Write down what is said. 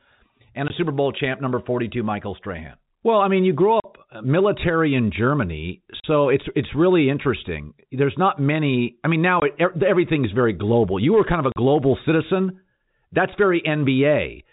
and a Super Bowl champ number 42, Michael Strahan. Well, I mean, you grew up uh, military in Germany, so it's it's really interesting. There's not many. I mean, now it, everything is very global. You were kind of a global citizen. That's very NBA